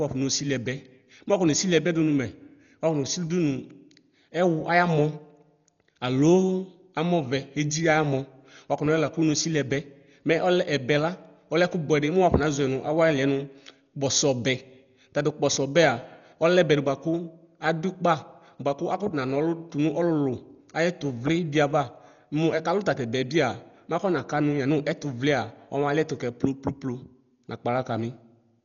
wakɔ nesili dʋnʋ ɛwʋ ayamɔ alo amɔvɛ edi ayamɔ wakɔna yɛla kʋnosili ɛbɛ mɛ ɔlɛ ɛbɛla ɛkʋbʋɛ di mʋ wakɔnazɔɛ nawo aliɛ kpɔsɔbɛ tatʋ kpɔsɔbɛa ɔlɛ ɛbɛ di bʋakʋ aduikpa bʋakʋ akʋtʋ nana ɔlʋ tʋnʋ ɔlʋlʋ ayɛ tʋvli ava mʋ ɛkalʋ tatɛbɛ bia mafɔ nakanʋ yanʋ ɛtʋvlia ɔma liɛtʋ kɛ ploploplo nakpaɣla kani.